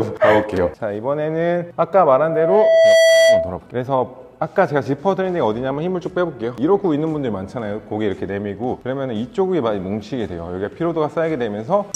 가볼게요. 자, 이번에는 아까 말한 대로 옆으로 한 번만 돌아볼게요. 그래서 아까 제가 짚어드린 데 어디냐면 힘을 쭉 빼볼게요 이렇고 있는 분들 많잖아요 고개 이렇게 내밀고 그러면 이쪽이 많이 뭉치게 돼요 여기가 피로도가 쌓이게 되면서